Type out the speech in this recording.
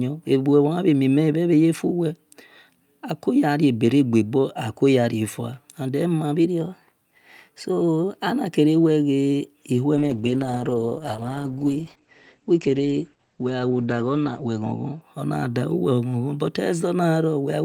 yon ebuwe ya bhe mi mele ebhe yefuwe and ehumabhbi rior so ana kere weghe ahuemhen gbe nagja ro amha gui wil kere wegha wo daghonu we ghon ghon ona ghada ghuwel ogho